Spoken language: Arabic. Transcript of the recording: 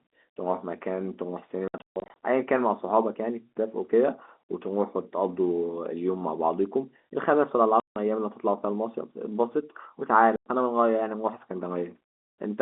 تروح مكان تروح سينما تروح ايا كان مع صحابك يعني تتفقوا كده وتروحوا تقضوا اليوم مع بعضكم الخمس ولا العشر أيام اللي هتطلع فيها المصيف اتبسط وتعالى فأنا من رأيي يعني نروح اسكندرية أنت